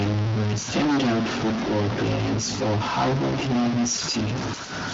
were standout football players for Howard University.